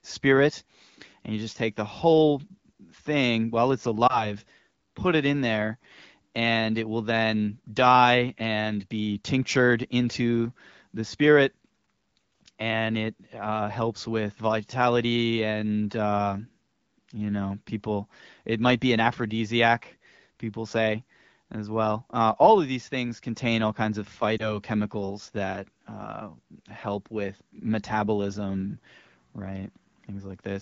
spirit, and you just take the whole thing while it's alive, put it in there, and it will then die and be tinctured into the spirit, and it uh, helps with vitality and uh, you know people. It might be an aphrodisiac, people say as well. Uh, all of these things contain all kinds of phytochemicals that uh, help with metabolism, right? Things like this.